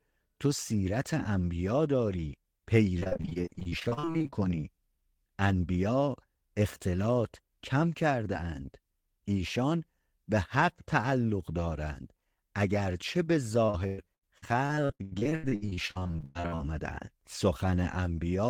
تو سیرت انبیا داری پیروی ایشان میکنی انبیا اختلاط کم کرده اند. ایشان به حق تعلق دارند اگرچه به ظاهر خلق گرد ایشان در آمدند سخن انبیا